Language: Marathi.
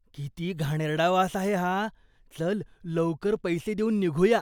किती घाणेरडा वास आहे हा. चल लवकर पैसे देऊन निघूया.